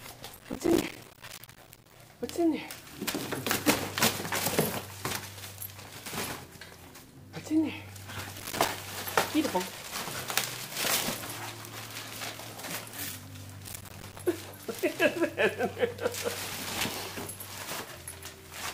What's in there? What's in there? What's in there? Beautiful. Look at that in there.